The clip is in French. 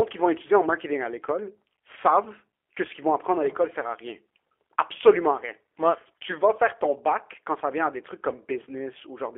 monde qui vont étudier en marketing à l'école, savent que ce qu'ils vont apprendre à l'école sert à rien absolument rien. Ouais. Tu vas faire ton bac quand ça vient à des trucs comme business ou genre des